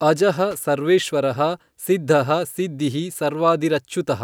ಅಜಃ ಸರ್ವೇಶ್ವರಃ ಸಿದ್ಧಃ ಸಿದ್ಧಿಃ ಸರ್ವಾದಿರಚ್ಯುತಃ।